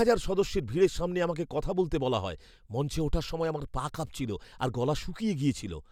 হাজার সদস্যের ভিড়ের সামনে আমাকে কথা বলতে বলা হয়। মঞ্চে ওঠার সময় আমার পা কাঁপছিল আর গলা শুকিয়ে গিয়েছিল।